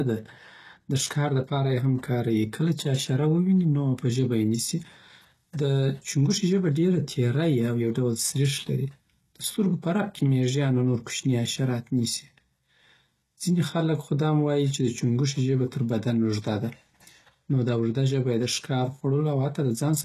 نده د ښکار د پاره یی هم کاریی چي کله حشره وویني، نو په ژبه‌ یې نیسی دچونګښی ژبه ډېر تیره یی، او یو ډول سریښ لری دسترګوپه رپ کی میږیان او نور کوشنی حشرات نیسی ځینې خلک خو دا هم وایی چی دچونګښی ژبه تر بدن اوږده ده نو دا اوږده ژبه یی د ښکارکولو او حتا د ځان